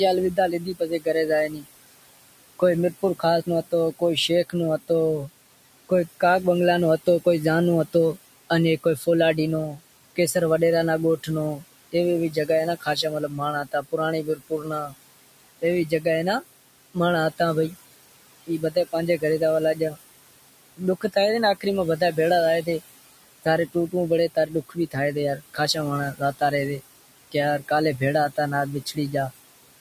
بوٹلا کھادہا کھئی تقریبن بارہے وگے بدہا ئی ہوئی گیا وڑے ہوارے امیں تقریبن چھ وگے اٹھاڑیا، چھ وگے امیں اٹھاڑیا کہ اٹھو ہوے چانہیں ناشتو کرے ناکھو ہوے